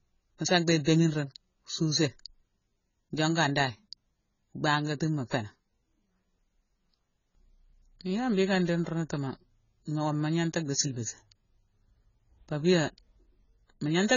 musa déye bémigne rune susé, jongu an daye bangatima fénan. Yala mbhické ndi nruudutuma, woma gnanta dhi silvisé? Pabia mu gnanta